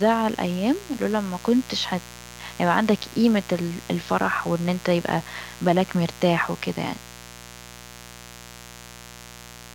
والزعل ايام لولا ما كنتش هت- هيبقى عندك قيمة ال- الفرح وان انت يبقى بالك مرتاح وكده يعني